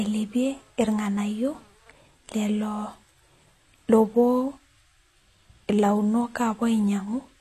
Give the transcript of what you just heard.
ailepie irnganayio lelo oopuo launok ainyangu